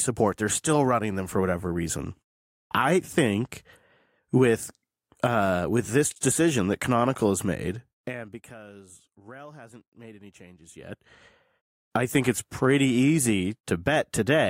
support. They're still running them for whatever reason. I think with uh, with this decision that Canonical has made, and because RHEL hasn't made any changes yet, I think it's pretty easy to bet today